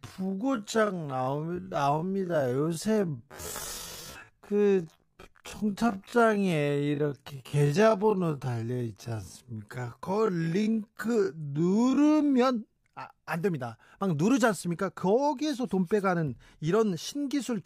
부고장 나옵니다. 요새 그 청첩장에 이렇게 계좌번호 달려 있지 않습니까? 그 링크 누르면 아, 안 됩니다. 막 누르지 않습니까? 거기에서 돈 빼가는 이런 신기술